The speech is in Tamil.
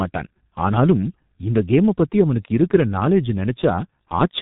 மாட்டான். ஆனாலும் இந்த கேம பத்தி அவனுக்கு இருக்குற நாலெட்ஜ நினைச்சா